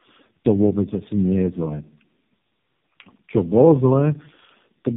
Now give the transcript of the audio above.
to vôbec asi nie je zlé. Čo bolo zlé, to